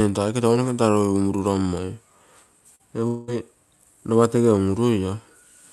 nta aike tounoke nta rai orogigu muroro moi egu toi ropa tege un-uruio